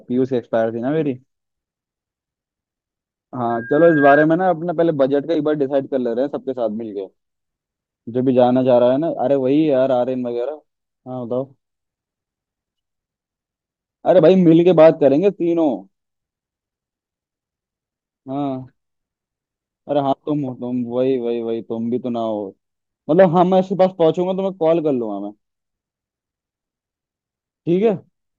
PUC expire थी ना मेरी हाँ चलो इस बारे में ना अपना पहले बजट का एक बार डिसाइड कर ले रहे हैं सबके साथ मिलके जो भी जाना चाह रहा है ना अरे वही यार आर्यन वगैरह हाँ बताओ अरे भाई मिल के बात करेंगे तीनों हाँ अरे हाँ तुम हो तुम वही वही वही तुम भी तो ना हो मतलब हाँ मैं इसके पास पहुंचूंगा तो मैं कॉल कर लूंगा मैं ठीक है